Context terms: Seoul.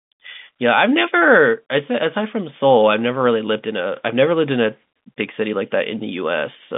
Yeah, I've never, I said, aside from Seoul, I've never really lived in a, I've never lived in a big city like that in the U.S.